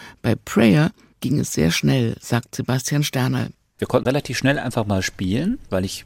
Bei Prayer ging es sehr schnell, sagt Sebastian Sterner. Wir konnten relativ schnell einfach mal spielen, weil ich